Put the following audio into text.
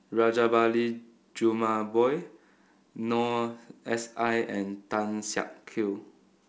Rajabali Jumabhoy Noor S I and Tan Siak Kew